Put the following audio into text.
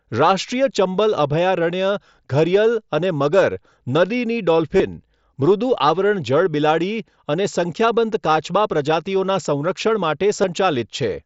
રાષ્ટ્રીય ચંબલ અભયારણ્ય ઘરીયલ અને મગર, નદીની ડોલ્ફિન, મૃદુ આવરણ જળબિલાડી અને સંખ્યાબંધ કાચબા પ્રજાતિઓના સંરક્ષણ માટે સંચાલિત છે.